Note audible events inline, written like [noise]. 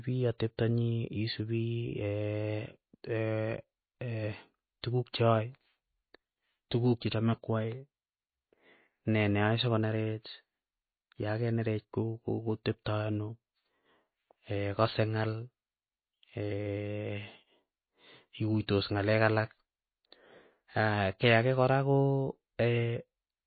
atepto nyii isupii [hesitation] ee tuguk cheaei tuguk chechame kwae, ne neae sikonerech, yakenerech ko ko tepto anoo. [hesitation] kase nga'al [hesitation] iguitoss ng'alek allack, aya kiiy age kora koo